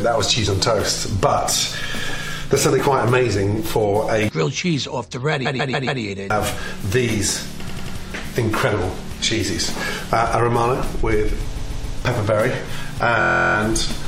that was cheese on toast. But there's something quite amazing for a grilled cheese off the radiator. Have these incredible cheeses uh, a Romano with pepperberry and